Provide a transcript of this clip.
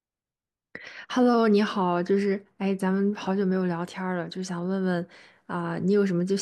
Hello，你好，就是哎，咱们好久没有聊天儿了，就想问问啊、你有什么就